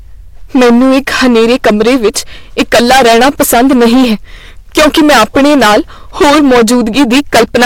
ਮੈਨੂੰ ਇੱਕ ਹਨੇਰੇ ਕਮਰੇ ਵਿੱਚ ਇਕੱਲਾ ਰਹਿਣਾ ਪਸੰਦ ਨਹੀਂ ਹੈ ਕਿਉਂਕਿ ਮੈਂ ਆਪਣੇ ਨਾਲ ਹੋਰ ਮੌਜੂਦਗੀ ਦੀ ਕਲਪਨਾ